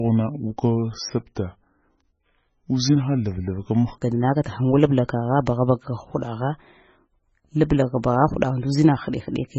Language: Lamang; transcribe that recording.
hoghna gukasabta, uzinha zlava-zlaka mahga laŋaka təhəywo labla kagha bagha-baghaka huɗagha lablaka bagha huɗagha nda uzinagh həɗe-həɗeke